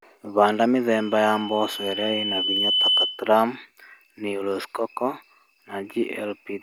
Handa mĩthemba ya mboco ĩrĩa ĩna hinya ta katram, new rosecoco na GLP24.